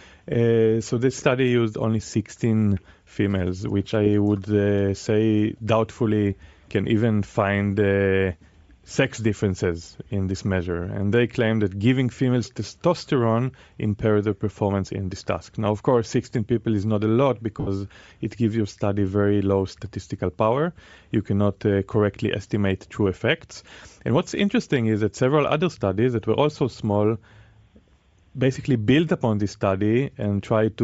Uh, so this study used only 16 females, which I would uh, say doubtfully can even find uh, sex differences in this measure, and they claim that giving females testosterone impaired their performance in this task. Now, of course, 16 people is not a lot because it gives your study very low statistical power. You cannot uh, correctly estimate true effects. And what's interesting is that several other studies that were also small basically build upon this study and try